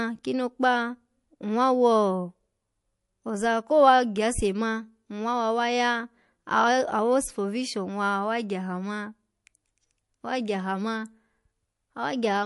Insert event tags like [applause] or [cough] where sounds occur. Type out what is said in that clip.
kinokpa, nwwa wo-o-oza kowa gyasema, nwwa wa wa ya [unintelligible] awo yo supervision wa wawa gyaha ma, wa gyaha ma awa gyaha